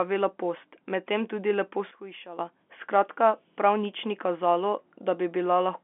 opravila post, medtem tudi lepo shujšala, skratka, prav nič ni kazalo, da bi bila